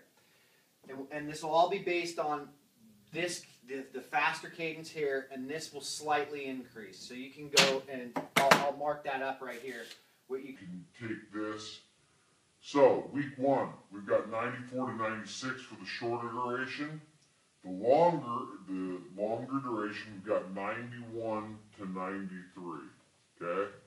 And, and, this will all be based on this, the, the, faster cadence here, and this will slightly increase. So you can go and I'll, I'll mark that up right here. Where you can take this. So week one, we've got 94 to 96 for the shorter duration. The longer, the longer duration, we've got 91 to 93. Okay.